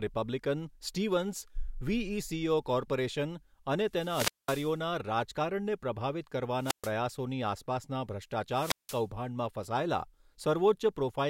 Republican, Stevens VECO corporation અને રાજકારણને પ્રભાવિત કરવાના પ્રયાસોની આસપાસના ભ્રષ્ટાચારના કૌભાંડમાં ફસાયેલા સર્વોચ્ચ પ્રોફાઇલ